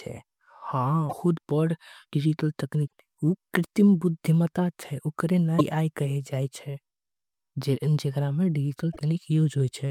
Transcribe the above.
चहई हाँ बहुत। बड़ दिजितल प्रत्योकीकी वो कृतिम बुद्धिमताथ है। वो करें नाम कहे जाएच्छे जिर इन जगरा में दिजितल। प्रत्योकीकी चहई